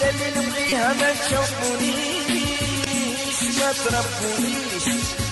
على اللي نبغيها ما تشوفونيش ما تربونيش